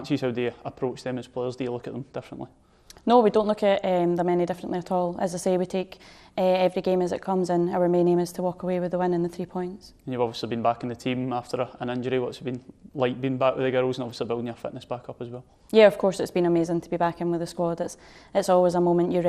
matches? How do you approach them as players? Do you look at them differently? No, we don't look at um, them any differently at all. As I say, we take uh, every game as it comes and Our main aim is to walk away with the win and the three points. And you've obviously been back in the team after a, an injury. What's it been like being back with the girls and obviously building your fitness back up as well? Yeah, of course, it's been amazing to be back in with the squad. It's it's always a moment you